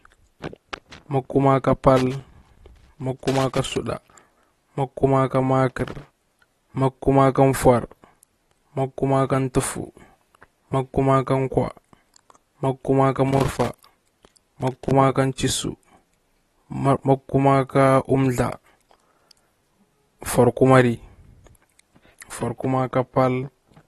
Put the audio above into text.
makuma ka pal, makuma ka suɗa, makuma ka makar, makuma, ka fur, makuma ka tufu, makuma ka kwa, makuma ka murta, makuwa ka chisu, makuma ka ulthla, furkumari, furkuma ka pal